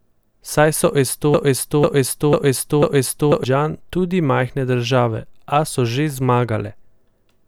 Saj so Estonija, Azerbajdžan tudi majhne države, a so že zmagale!